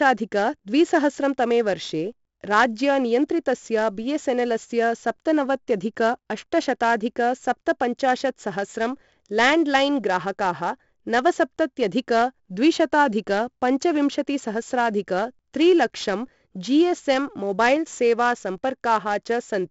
द्विसहस्रं तमे वर्षे राज्यनियन्त्रितस्य बीएसएनएलस्य सप्तनवत्यधिक अष्टशताधिक सप्तपञ्चाशत्सहस्रं लैण्डलाइनग्राहकाः नवसप्तत्यधिक द्विशताधिक पञ्चविंशतिसहस्राधिक त्रिलक्षं जीएसएममोबाइलसेवासम्पर्काः च सन्ति ।